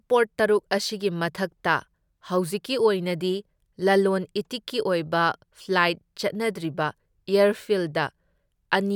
ꯇꯔꯨꯛ ꯑꯁꯤꯒꯤ ꯃꯊꯛꯇ ꯍꯧꯖꯤꯛꯀꯤ ꯑꯣꯏꯅꯗꯤ ꯂꯂꯣꯟ ꯏꯇꯤꯛꯀꯤ ꯑꯣꯏꯕ ꯐ꯭ꯂꯥꯏꯠ ꯆꯠꯅꯗ꯭ꯔꯤꯕ ꯑꯦꯔꯐꯤꯜꯗ ꯑꯅꯤ